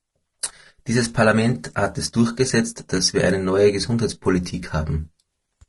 Dieses Parlament hat es durchgesetzt, dass wir eine neue Gesundheitspolitik haben.